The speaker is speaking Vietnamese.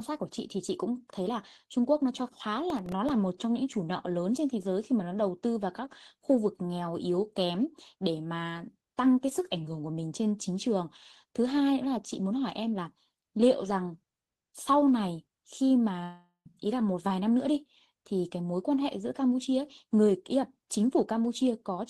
sát của chị thì chị cũng thấy là Trung Quốc nó cho khá là nó là một trong những chủ nợ lớn trên thế giới khi mà nó đầu tư vào các khu vực nghèo yếu kém để mà tăng cái sức ảnh hưởng của mình trên chính trường thứ hai nữa là chị muốn hỏi em là liệu rằng sau này khi mà ý là một vài năm nữa đi thì cái mối quan hệ giữa Campuchia ấy, người ý là chính phủ Campuchia có